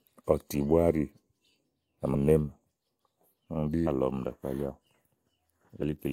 ɔti íɖì à nɔ̀ɔemi ɖíàlɔ kpalí kíle